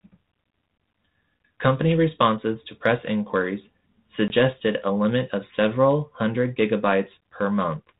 Company responses to press inquiries suggested a limit of several hundred gigabytes per month.